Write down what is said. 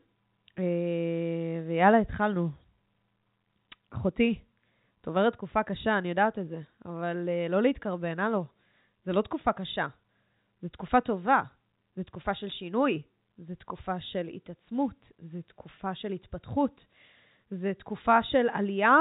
אה, ויאללה, התחלנו. אחותי, את עוברת תקופה קשה, אני יודעת את זה, אבל אה, לא להתקרבן, הלו. זה לא תקופה קשה, זו תקופה טובה, זו תקופה של שינוי, זו תקופה של התעצמות, זו תקופה של התפתחות, זו תקופה של עלייה,